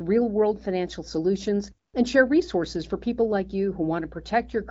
real world financial solutions and share resources for people like you who want to protect your